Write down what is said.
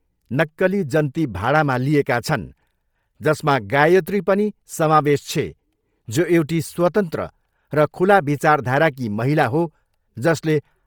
नक्कली जन्ती भाडामा लिएका छन् जसमा गायत्री पनि समावेश छे जो एउटी स्वतन्त्र र खुला विचारधाराकी महिला हो जसले